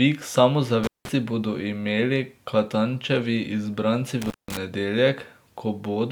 dvig samozavesti bodo imeli Katančevi izbranci ponedeljek, ko bodo